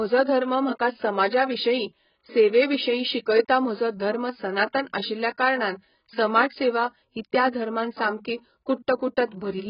म्हजो धर्म म्हाका समाजा विशयी, सेवे विशयी शिकयता म्हजो धर्म सनातन आशिल्या कारणान समाज सेवा ही त्या धर्मान सामकी कुट्ट कुटत भरिल्ली